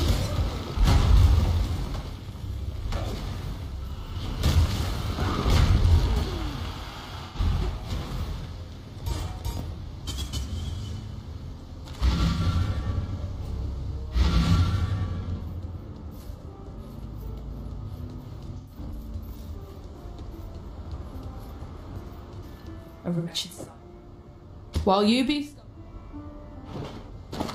a wretched While you be